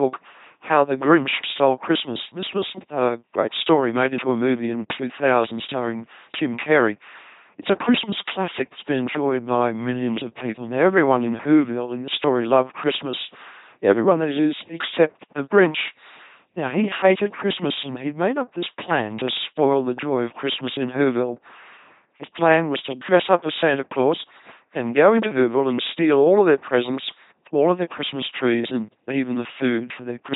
book, How the Grinch Stole Christmas? This was a great story made into a movie in 2000 starring Jim Carrey. It's a Christmas classic that's been enjoyed by millions of people. Now, everyone in Whoville in the story loved Christmas. Everyone that it is except the Grinch. Now, he hated Christmas and he'd made up this plan to spoil the joy of Christmas in Whoville. His plan was to dress up as Santa Claus and go into Whoville and steal all of their presents, all of their Christmas trees, and even the food for their